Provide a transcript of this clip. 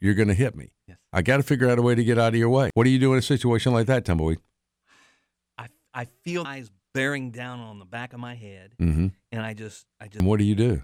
you're going to hit me. Yes. I got to figure out a way to get out of your way. What do you do in a situation like that, Tumbleweed? I, I feel eyes bearing down on the back of my head, mm-hmm. and I just I just and what do you do?